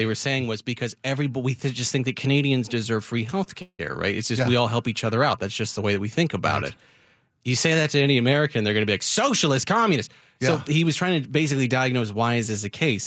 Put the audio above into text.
were saying was because everybody, we th- just think that Canadians deserve free health care, right? It's just yeah. we all help each other out. That's just the way that we think about right. it. You say that to any American, they're going to be like, socialist, communist. Yeah. So he was trying to basically diagnose why is this a case.